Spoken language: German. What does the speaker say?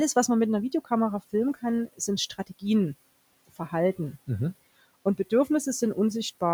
was man mit einer Videokamera filmen kann, sind Strategien, Verhalten. Mhm. Und Bedürfnisse sind unsichtbar.